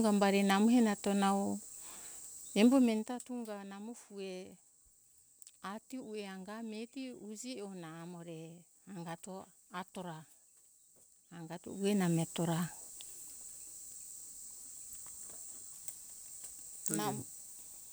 bari namo hito na te nau embo meni ta tunga namo fue ati ue anga miheti uje ona amo re anga to atora angato ue na atora nau.